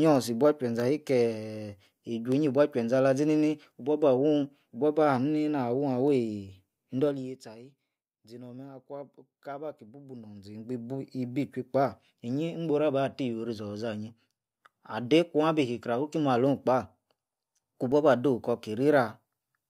inyio sor-sor ibua juazen ahi keeh iju- inyi ibuah juenze alazinini ibuaba wunh ibuaba nini nah wunh awi indoli-yeir tchi ahi, zinor meh akuan, kabaki bubu-none-zeigba ibi chwui-kpah, inyi ingboru abah ti-iwiorizi oloza anyi, adei kuanbi hikreh awi ki malone kpah, kun bua ba dei okor ki rirah.